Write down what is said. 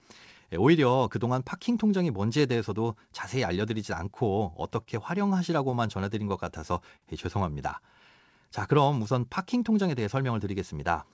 예, 오히려 그동안 파킹 통장이 뭔지에 대해서도 자세히 알려드리지 않고 어떻게 활용하시라고만 전해드린 것 같아서 예, 죄송합니다. 자, 그럼 우선 파킹 통장에 대해 설명을 드리겠습니다.